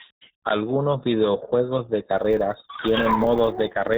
Algunos videojuegos de carreras tienen modos de carreras